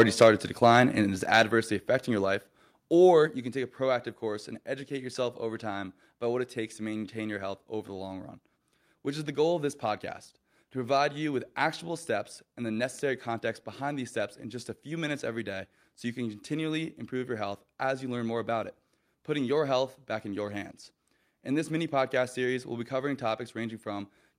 started to decline and is adversely affecting your life, or you can take a proactive course and educate yourself over time about what it takes to maintain your health over the long run, which is the goal of this podcast to provide you with actionable steps and the necessary context behind these steps in just a few minutes every day so you can continually improve your health as you learn more about it, putting your health back in your hands. In this mini podcast series, we'll be covering topics ranging from